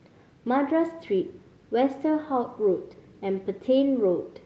Madras Street Westerhout Road and Petain Road